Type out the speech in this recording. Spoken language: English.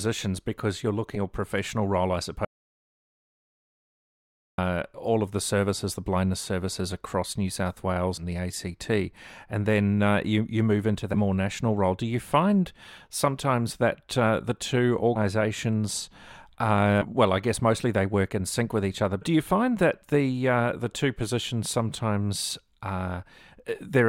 positions because you're looking your professional role, I suppose uh, all of the services, the blindness services across New South Wales the ACT, and then uh, you you move into that more national role. Do you find sometimes that uh, the two organisations? Uh, well, I guess mostly they work in sync with each other. Do you find that the the two positions sometimes uh, there